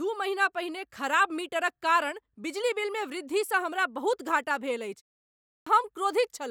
महीना पहिने खराब मीटरक कारण बिजली बिलमे वृद्धिसँ हमारा बहुत घाटा भेल अछि हम क्रोधित छलहुँ